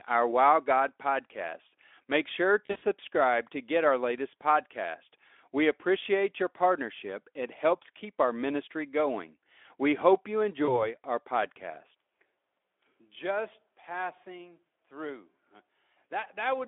our Wow God podcast. Make sure to subscribe to get our latest podcast. We appreciate your partnership, it helps keep our ministry going. We hope you enjoy our podcast. Just passing through. That, that would